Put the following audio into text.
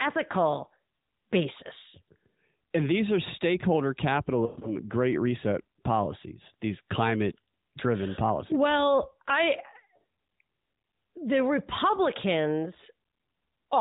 ethical basis. And these are stakeholder capitalism, great reset policies, these climate driven policies. Well, I the Republicans